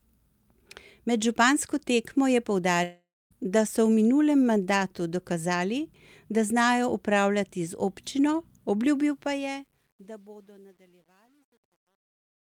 Med župansko tekmo je poudarjal, da so v minulem mandatu dokazali, da znajo upravljati z občino, obljubil pa je, da bodo nadaljevali z odgovornim delom.